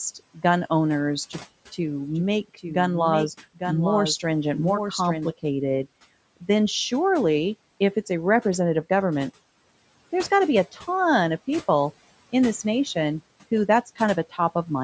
gun owners to to make gun laws more stringent, more complicated, then surely if it's a representative government, there's got to be a ton of people in this nation who that's kind of a top of mind